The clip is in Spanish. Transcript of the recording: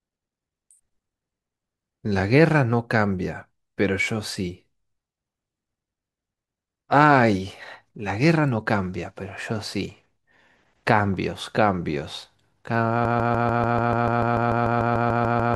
La guerra no cambia, pero yo sí. Ay, la guerra no cambia, pero yo sí. Cambios, cambios. Cambios